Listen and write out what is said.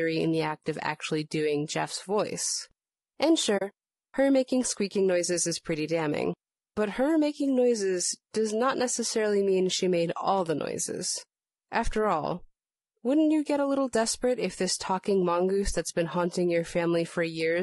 in the act of actually doing Gef's voice. And sure, her making squeaking noises is pretty damning, but her making noises does not necessarily mean she made all the noises. After all, wouldn't you get a little desperate if this talking mongoose that's been haunting your family for years